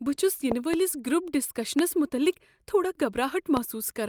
بہٕ چھس ینہٕ وٲلس گروپ ڈسکشنس مطلق تھوڑا گبھراہٹ محسوس